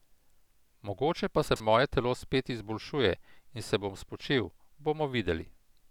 Mogoče pa se moje telo spet izboljšuje in se bom spočil, bomo videli.